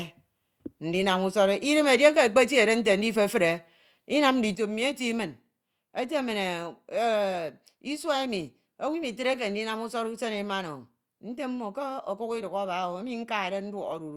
ndinsim usoro. idem edieke ekpetiede nte ndifefre inam ndito mmi eti mmi ete min isua emi owu imetrek ndinam usọrọ usen emana mmo fin. Nte mmo ke okuk idukho aba- o. akpan akpan emu okaka nduok odudu